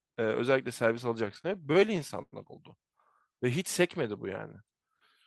e, özellikle servis alacaksan hep böyle insanlar oldu. Ve hiç sekmedi bu yani.